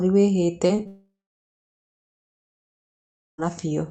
wĩhĩte biũ.